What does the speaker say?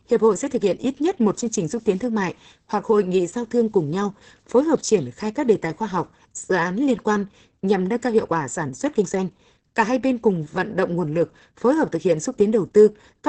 hiệp hội sẽ thực hiện ít nhất một chương trình xúc tiến thương mại hoặc hội nghị giao thương cùng nhau, phối hợp triển khai các đề tài khoa học, dự án liên quan nhằm nâng cao hiệu quả sản xuất kinh doanh. Cả hai bên cùng vận động nguồn lực, phối hợp thực hiện xúc tiến đầu tư, các